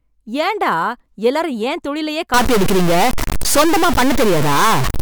ஏன்டா எல்லாரும் என் தொழிலையே காப்பி அடிக்கிறீங்க, சொந்தமா பண்ண தெரியாதா?